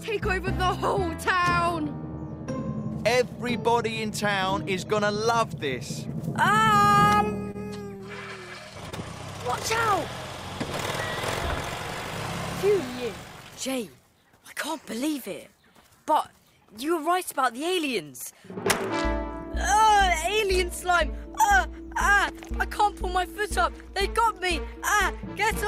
take over the whole town. Everybody in town is gonna love this. Um... Watch out! Phew, you. Jay, I can't believe it. But you were right about the aliens. Uh, alien slime! Uh, ah! I can't pull my foot up! They got me! Ah! Get